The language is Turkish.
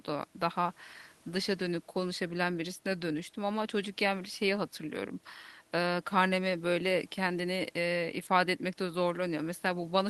oldu. Daha dışa dönük konuşabilen birisine dönüştüm ama çocukken bir şeyi hatırlıyorum. E, karneme böyle kendini e, ifade etmekte zorlanıyor. Mesela bu bana